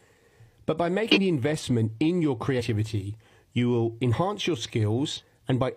But by making the investment in your creativity, you will enhance your skills, and by